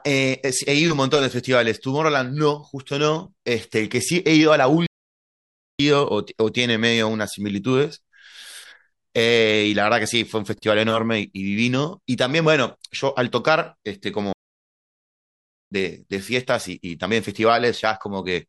eh, es- he ido a un montón de festivales. Tomorrowland no, justo no. Este, el que sí he ido a la Ultra, parecido o, ti- o tiene medio unas similitudes. Eh, y la verdad que sí, fue un festival enorme y, y divino. Y también, bueno, yo al tocar este, como, de- de fiestas y, y también festivales, ya es como que